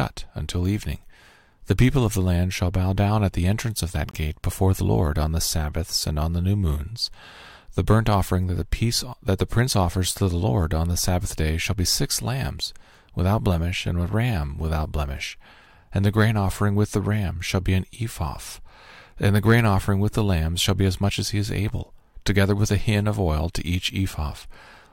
shut until evening. The people of the land shall bow down at the entrance of that gate before the Lord on the Sabbaths and on the new moons. The burnt offering that the peace that the prince offers to the Lord on the Sabbath day shall be six lambs without blemish, and a ram without blemish. And the grain offering with the ram shall be an ephah, and the grain offering with the lambs shall be as much as he is able, together with a hin of oil to each ephah.